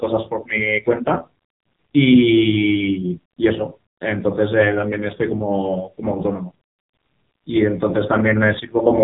cosas por mi cuenta y, y eso. Entonces eh, también estoy como, como autónomo. Y entonces también eh, sirvo